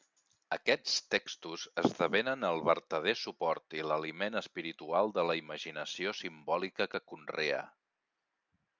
Aquests textos esdevenen el vertader suport i l'aliment espiritual de la imaginació simbòlica que conrea.